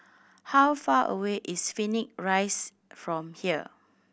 how far away is Phoenix Rise from here